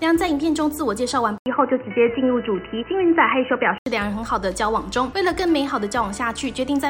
两人在影片中自我介绍完毕后，就直接进入主题。金允仔害羞表示两人很好的交往中，为了更美好的交往下去，决定在